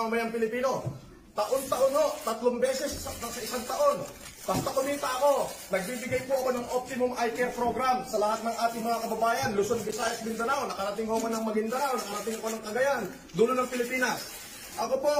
mamamayang Pilipino. Taon-taon ho, tatlong beses sa, sa isang taon. Basta kumita ako, nagbibigay po ako ng optimum eye care program sa lahat ng ating mga kababayan, Luzon, Visayas, Mindanao, nakarating ko ng Maguindanao, nakarating ko ng Cagayan, dulo ng Pilipinas. Ako po,